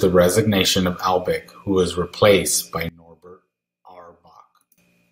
the resignation of Albeck who was replaced by Norbert Auerbach.